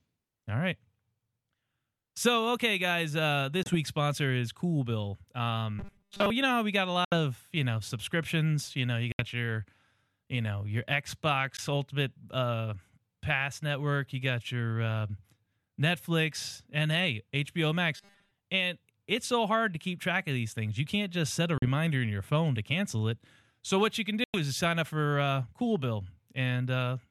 right. So, okay, guys, uh, this week's sponsor is Cool Bill. Um, so, you know, we got a lot of, you know, subscriptions. You know, you got your, you know, your Xbox Ultimate uh, Pass Network, you got your uh, Netflix, and hey, HBO Max. And it's so hard to keep track of these things. You can't just set a reminder in your phone to cancel it. So, what you can do is sign up for uh, Cool Bill. And, uh,